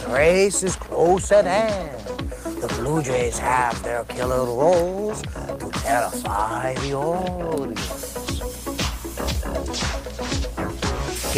race is close at hand. The Blue Jays have their killer roles to terrify the audience.